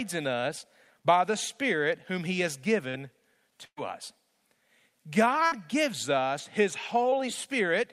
in us by the Spirit whom He has given to us. God gives us His Holy Spirit